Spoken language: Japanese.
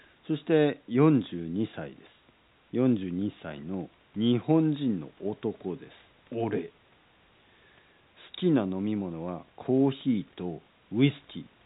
そして42歳です。42歳の日本人の男です。俺。好きな飲み物はコーヒーとウイスキ